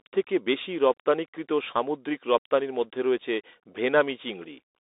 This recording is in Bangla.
সবথেকে বেশি রপ্তানিকৃত সামুদ্রিক রপ্তানির মধ্যে রয়েছে, ভেনামি চিংড়ি।